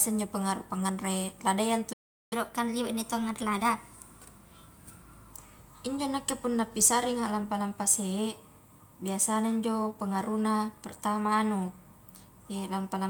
biasa injo pengaruh panganre ladayya ntu do, kan liwa inne taua nganre lada, injo nakke punna pisarringa lampa-lampa see, biasana injo pengaruhna pertama anu, lampa-lampa